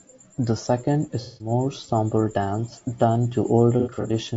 The second is more sombre dance done to older tradition